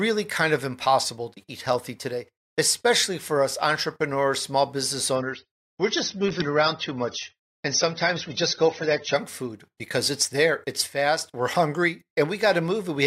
really kind of impossible to eat healthy today, especially for us entrepreneurs, small business owners. We're just moving around too much. And sometimes we just go for that junk food because it's there, it's fast, we're hungry, and we got to move it. We